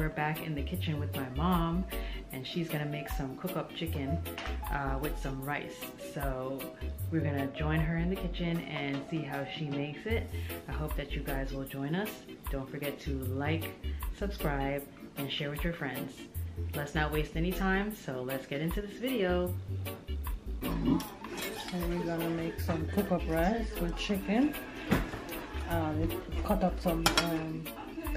back in the kitchen with my mom and she's gonna make some cook up chicken uh, with some rice. So we're gonna join her in the kitchen and see how she makes it. I hope that you guys will join us. Don't forget to like, subscribe, and share with your friends. Let's not waste any time, so let's get into this video. And we're gonna make some cook up rice with chicken um, cut up some um,